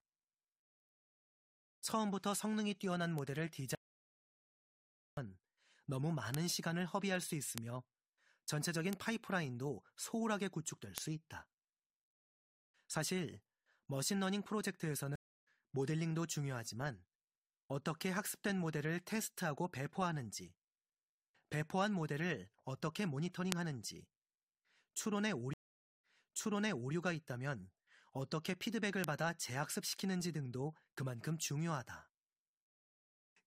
처음부터 성능이 뛰어난 모델을 디자인하고 한다면 너무 많은 시간을 허비할 수 있으며 전체적인 파이프라인도 소홀하게 구축될 수 있다. 사실 머신러닝 프로젝트에서는 모델링도 중요하지만 어떻게 학습된 모델을 테스트하고 배포하는지, 배포한 모델을 어떻게 모니터링하는지, 추론에 오류가 있다면 어떻게 피드백을 받아 재학습시키는지 등도 그만큼 중요하다.